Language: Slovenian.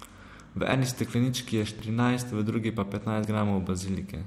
V eni steklenički je štirinajst, v drugi pa petnajst gramov bazilike.